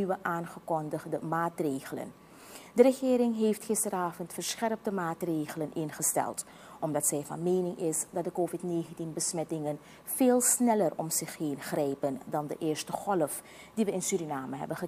nieuwe aangekondigde maatregelen. De regering heeft gisteravond verscherpte maatregelen ingesteld, omdat zij van mening is dat de COVID-19-besmettingen veel sneller om zich heen grijpen dan de eerste golf die we in Suriname hebben